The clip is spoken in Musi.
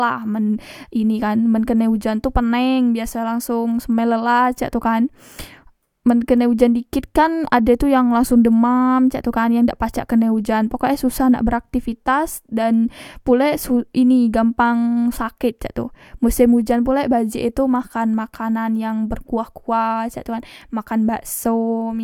lela men ini kan men kene ujan tu peneng biaso langsong same lelah cak tu kan men kene ujan dikit kan ade tu yang langsong demam tu kan yang dak pacak kene ujan pokoke susah nak beraktivitas dan pulek ini gampang saket cak tu mosem ujan pulek bajek e tu makan makanan yang berkuah kuah cak tu kan makan bakso